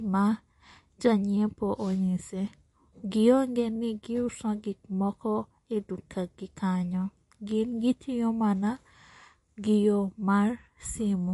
gima janyiepo onyise. Giongeni giuso gik moko edukagi kanyo. Gin gitiyo mana gi yoo mar simu